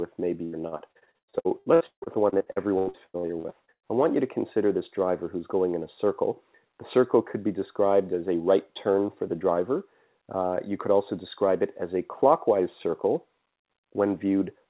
with, maybe you're not. So let's start with the one that everyone's familiar with. I want you to consider this driver who's going in a circle. The circle could be described as a right turn for the driver. Uh, you could also describe it as a clockwise circle when viewed